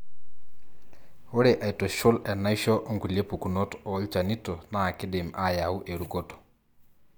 ore aitushul enaisho onkulie pukunot olchanito na kindim ayau erukoto.